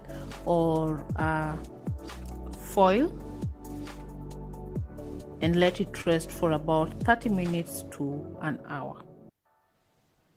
or a foil and let it rest for about 30 minutes to an hour.